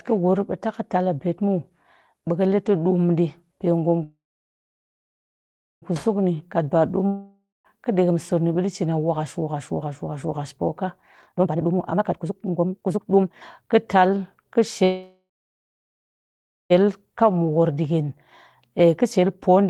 kɨ wur tap kɨ tal a ɓeet muw ɓɛ kɨ le ti ɗuum ɗii pe gom kusuk ni kat ba ɗuum kɨ ɗekɛɛm soni ɓɛ ɗii cin a wakash wakash wakash wakash pooka don ba ni ɗuum muw amma kat kusuk gom kusuk ɗuum kɨ tal kɨ shel kam mukur ɗiikɨn kɨ shel poon,